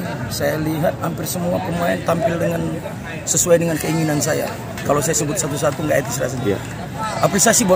saya lihat hampir semua pemain tampil dengan sesuai dengan keinginan saya. Kalau saya sebut satu-satu nggak etis rasanya. Iya. Apresiasi buat